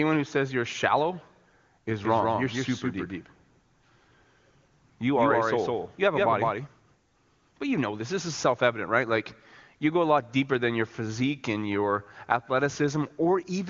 Anyone who says you're shallow is wrong. You're super deep. You are a soul. You have a body. But you know this. This is self evident, right? Like, you go a lot deeper than your physique and your athleticism or even